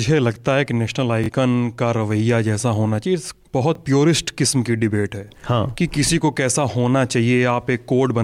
लगता है कि नेशनल आइकन का रवैया जैसा होना चाहिए बहुत प्योरिस्ट किस्म की डिबेट है हाँ. कि किसी को कैसा होना चाहिए आप एक कोड